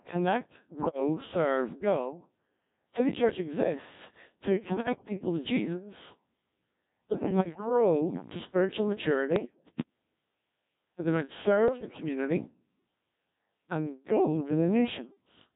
connect, grow, serve, go. City Church exists to connect people to Jesus, that they might grow to spiritual maturity, that they might serve the community, and go to the nations